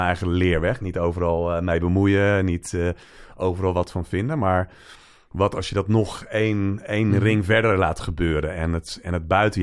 eigen leerweg. Niet overal uh, eh, mij bemoeien, niet eh, overal wat van vinden. Maar wat als je dat nog één, één mhm. ring verder laat gebeuren en het, en het buiten